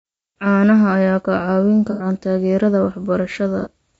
Caanaha ayaa kaa caawin taageerada waxbarashada.